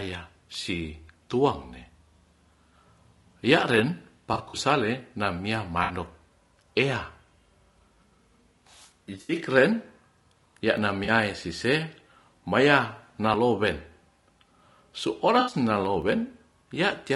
si tuang ne ya ren paku sale namia mando eya icikren ya na miae sise mayah nalowen su oras nalowen ya